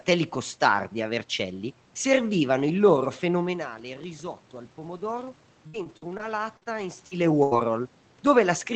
fratelli Costardi a Vercelli, servivano il loro fenomenale risotto al pomodoro dentro una latta in stile Warhol, dove la